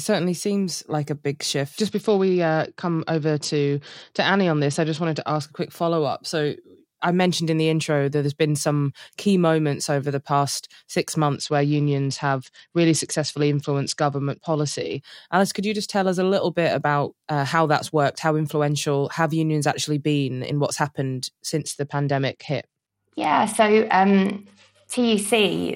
certainly seems like a big shift. Just before we uh, come over to to Annie on this, I just wanted to ask a quick follow up. So I mentioned in the intro that there's been some key moments over the past six months where unions have really successfully influenced government policy. Alice, could you just tell us a little bit about uh, how that's worked? How influential have unions actually been in what's happened since the pandemic hit? Yeah, so um, TUC,